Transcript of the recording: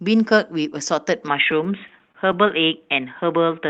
beancurd with Assorted Mushrooms herbal egg and herbal Turtle Soup